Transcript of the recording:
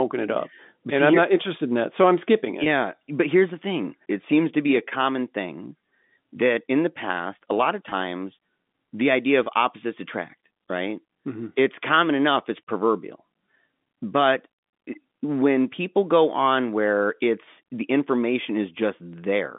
it up See, and i'm not interested in that so i'm skipping it yeah but here's the thing it seems to be a common thing that in the past a lot of times the idea of opposites attract right mm-hmm. it's common enough it's proverbial but when people go on where it's the information is just there